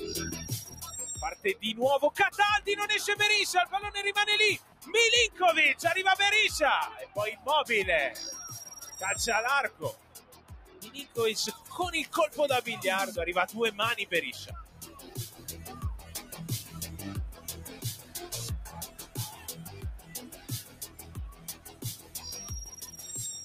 parte di nuovo Cataldi, non esce Beriscia, il pallone rimane lì, Milinkovic, arriva Beriscia e poi Immobile, calcia l'arco, Milinkovic con il colpo da biliardo, arriva a due mani Beriscia.